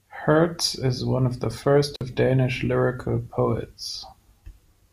Hertz is one of the first of Danish lyrical poets.